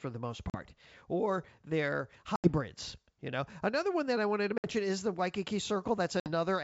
for the most part, or they're hybrids. You know, another one that I wanted to mention is the Waikiki Circle. That's another